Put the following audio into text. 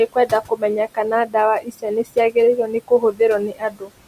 kwenda kũmenya kana ndawa icio nĩciagĩrĩirwo nĩkũhũtgirwo nĩ andũ.